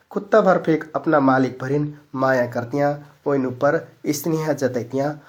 कुत्‍ताभर फेक अपना मालिकभरिन माया करतियाँ, ओइन उप्पर स्‍नेह जतैतियाँ